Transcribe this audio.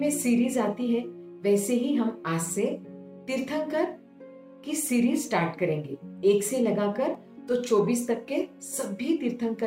में सीरीज आती है वैसे ही हम आज से तीर्थंकर की सीरीज स्टार्ट करेंगे एक से लगाकर तो 24 तक के सभी तीर्थंकर